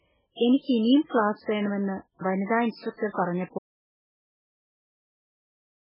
എനിക്ക് ഇനീം ക്ലാസ് വേണമെന്നു വനിതാ ഇൻസ്ട്രക്ടർ പറഞ്ഞപ്പോൾ